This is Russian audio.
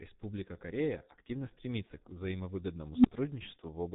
Республика Корея активно стремится к взаимовыгодному сотрудничеству в области